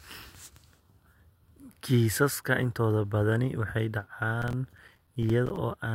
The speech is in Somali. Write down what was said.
Kiisaska intooda badani waxay dhacaan iyada oo aan